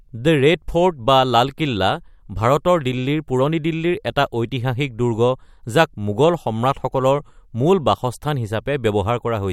দি Red Fort বা লাল কিল্লা ভাৰতৰ দিল্লীৰ পুৰণি দিল্লীৰ এটা ঐতিহাসিক দুৰ্গ, যি মোগল সম্ৰাটসকলৰ মূল বাসস্থান হিচাপে ব্যৱহাৰ